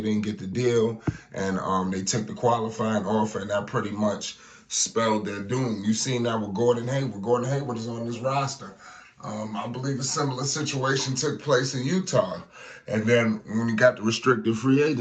didn't get the deal and um they took the qualifying offer and that pretty much spelled their doom. You've seen that with Gordon Hayward. Gordon Hayward is on this roster. Um, I believe a similar situation took place in Utah. And then when he got the restricted free